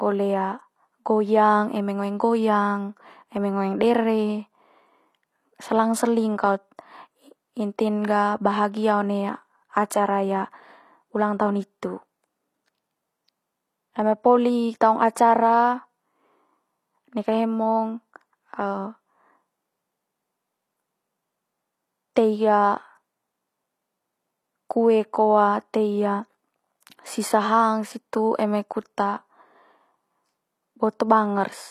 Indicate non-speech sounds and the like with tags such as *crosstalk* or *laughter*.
kole goyang eme ngoeng goyang, eme ngoeng dere, selang seling kaut. I- inti'n ga bahagia one acara ulang tahun itu. Eme poli taung acara, neka hemong *hesitation* tei kue ko tei sisa hang situ eme kut boto banger's.